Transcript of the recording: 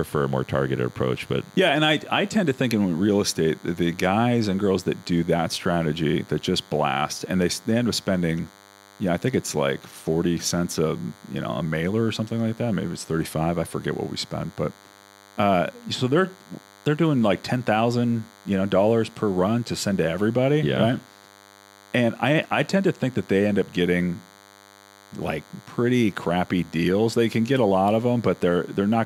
prefer a more targeted approach, but yeah, and I, I tend to think in real estate, the guys and girls that do that strategy that just blast and they, they end up spending yeah, I think it's like 40 cents a, you know, a mailer or something like that. Maybe it's 35. I forget what we spent, but uh, so they're they're doing like ten thousand you know dollars per run to send to everybody, yeah. right? And I I tend to think that they end up getting like pretty crappy deals. They can get a lot of them, but they're they're not